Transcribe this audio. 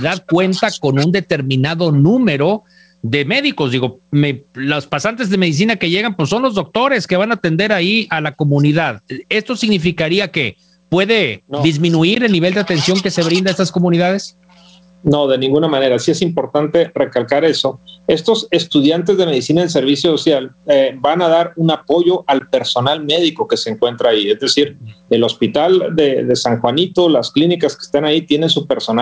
cuenta con un determinado número de médicos. Digo, los pasantes de medicina que llegan, pues son los doctores que van a atender ahí a la comunidad. ¿Esto significaría que puede disminuir el nivel de atención que se brinda a estas comunidades? No, de ninguna manera. Sí es importante recalcar eso. Estos estudiantes de medicina en servicio social eh, van a dar un apoyo al personal médico que se encuentra ahí. Es decir, el hospital de, San Juanito, las clínicas que están ahí tienen su personal